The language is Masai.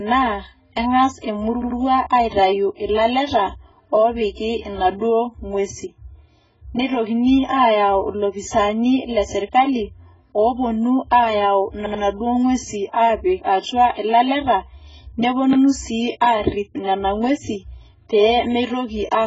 naa, eng'as emurua aitayu ilaleta, opiki inaduo ng'uesin. Nitokini ayau ilopisaani le sirkali oponu ayau inaduo ng'uesin, apik atua ilaleta, neponu si arrip nena ng'uesin, pemitoki